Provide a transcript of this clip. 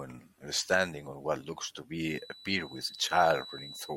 women are standing on what looks to be a pier with a child running toward